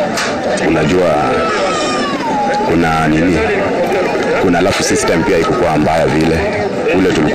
unajua kuna nini kuna alafu system pia ikukuwa mbaya vile, kule tulikuwa